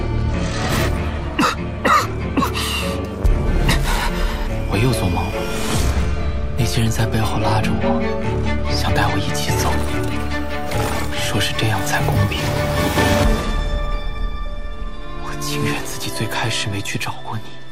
我又做梦了，那些人在背后拉着我，想带我一起走，说是这样才公平。宁愿自己最开始没去找过你。